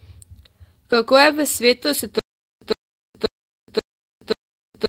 Kako je v svetu s